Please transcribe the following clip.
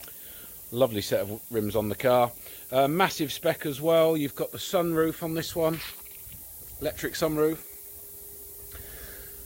lovely set of rims on the car uh, massive spec as well you've got the sunroof on this one electric sunroof